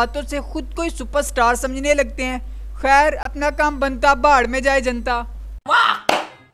बातों से खुद को ही सुपरस्टार समझने लगते हैं खैर अपना काम बनता बाढ़ में जाए जनता